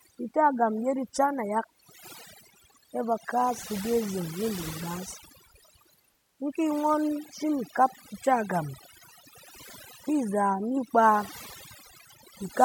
ica gam yet ica nayak, fɛ ba kas ide zeng ni mben ibaas. In ki ngɔn shim ikap ica gam, ki izen mi kpa, ikap